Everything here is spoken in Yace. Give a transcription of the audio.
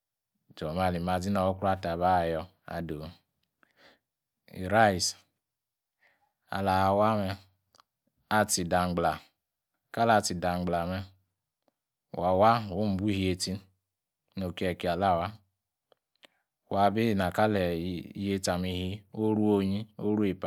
Zomelime azini wa wukrow ata abayor ado’. Irice, alahwame, atsi-damgbla kali atsidamgbla me wa wa‘ wawa mbu iyetsi nokyekye alawa. Kuwabinakali iyetsi ame oru onyi, oru epa